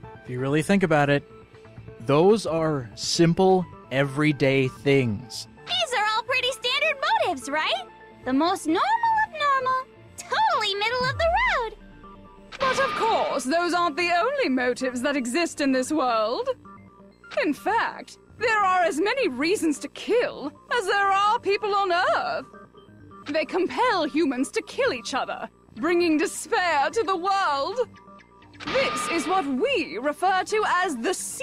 If you really think about it, those are simple, everyday things. These are all pretty standard motives, right? The most normal of normal, totally middle of the road. But of course, those aren't the only motives that exist in this world. In fact, there are as many reasons to kill as there are people on Earth. They compel humans to kill each other bringing despair to the world. This is what we refer to as the seed